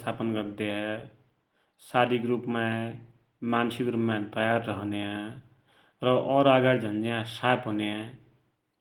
व्यवस्थापन गद्दया, शारीरिक रूपमा, मानसिक रूपमा तयार रहन्या, र औरका अगाडी झान्ज्या साप हुन्या,